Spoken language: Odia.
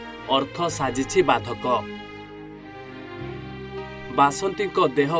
ଅର୍ଥ ସାଜିଛି ବାଧକ ବାସନ୍ତୀଙ୍କ ଦେହ